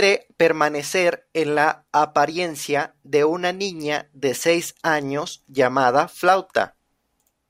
permanecer en la apariencia de una niña de seis años llamada "Flauta".